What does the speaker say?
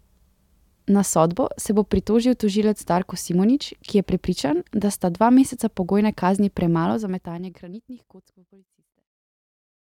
Na sodbo se bo pritožil tožilec Darko Simonič, ki je prepričan, da sta dva meseca pogojne kazni premalo za metanje granitnih kock v policiste.